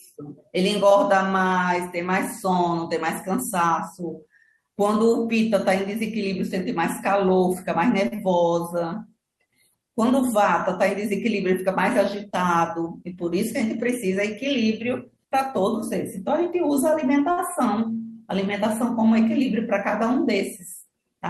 Ele engorda mais, tem mais sono, tem mais cansaço. Quando o pita está em desequilíbrio, sente mais calor, fica mais nervosa. Quando o vata está em desequilíbrio, ele fica mais agitado, e por isso que a gente precisa de equilíbrio para todos esses. Então a gente usa a alimentação, a alimentação como equilíbrio para cada um desses,